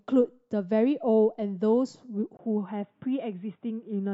include the very old and those who have preexisting